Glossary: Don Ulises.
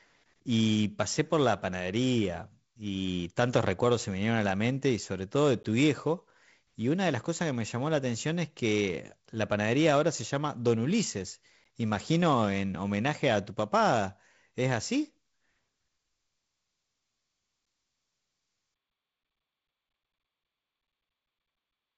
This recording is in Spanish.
y pasé por la panadería, y tantos recuerdos se me vinieron a la mente, y sobre todo de tu viejo, y una de las cosas que me llamó la atención es que la panadería ahora se llama Don Ulises, imagino en homenaje a tu papá, ¿es así?